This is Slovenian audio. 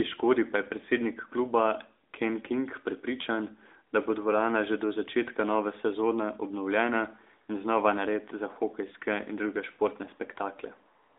škodi pa je predsednik kluba Ken King prepričan, da bo dvorana že do začetka nove sezone obnovljena in znova nared za hokejske in druge športne spektakle.